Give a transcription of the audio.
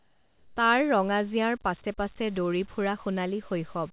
তাৰ ৰঙা জিঞাৰ পাছে পাছে দৌৰি ফুৰা সোণালী শৈশৱ